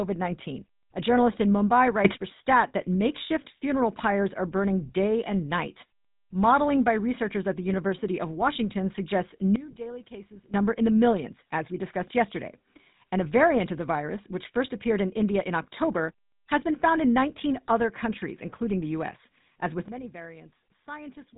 COVID 19. A journalist in Mumbai writes for Stat that makeshift funeral pyres are burning day and night. Modeling by researchers at the University of Washington suggests new daily cases number in the millions, as we discussed yesterday. And a variant of the virus, which first appeared in India in October, has been found in 19 other countries, including the US. As with many variants, scientists